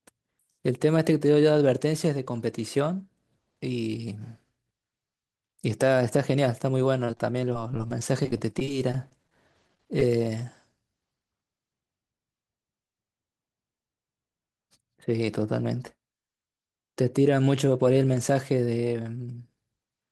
El tema este que te dio yo de advertencias de competición. Y, y está, está genial, está muy bueno también los, los mensajes que te tira. Eh, sí, totalmente. Te tira mucho por ahí el mensaje de, mm,